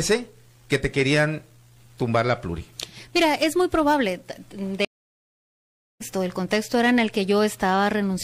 que te querían tumbar la pluri. Mira, es muy probable. De contexto. El contexto era en el que yo estaba renunciando